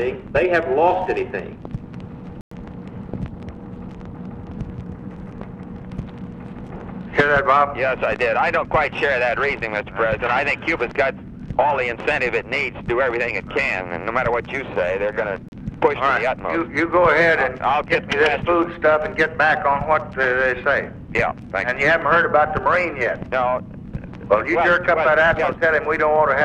thing, they haven't lost anything. Hear that, Bob? Yes, I did. I don't quite share that reasoning, Mr. President. I think Cuba's got all the incentive it needs to do everything it can, and no matter what you say, they're going to push All right. You, you go ahead and I'll get, me this food stuff and get back on what uh, they say. Yeah, thank And you. you haven't heard about the Marine yet. No. Well, you well, jerk up well, that apple and tell him we don't want to